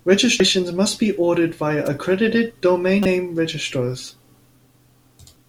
Registrations must be ordered via accredited domain name registrars.